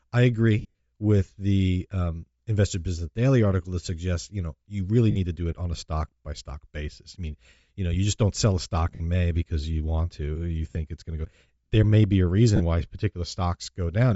I agree with the um, Investor's Business Daily article that suggests you know you really need to do it on a stock by stock basis. I mean, you know, you just don't sell a stock in May because you want to. You think it's going to go. There may be a reason why particular stocks go down.